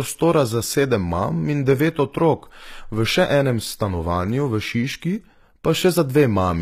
prostora za sedem mam in devet otrok, v še enem stanovanju v Šiški pa še za dve mami